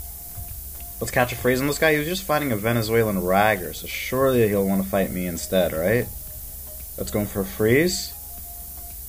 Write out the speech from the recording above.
Let's catch a freeze on this guy. He was just fighting a Venezuelan ragger, so surely he'll want to fight me instead, right? Let's go for a freeze.